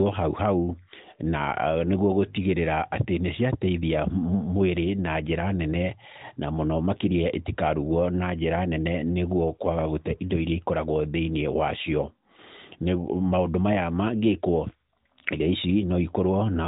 hau hau nĩguo gũtigĩrĩra atĩ nĩciateithia mwĩrĩ na njĩra nene, na mũno makĩria itikarugwo na njĩra nene nĩguo itigate indo iria ikoragwo thĩinĩ wacio. Maũndũ maya mangĩkwo irio ici noikorwo na